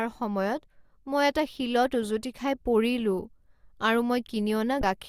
সময়ত মই এটা শিলত উজুতি খাই পৰিলোঁ, আৰু মই কিনি অনা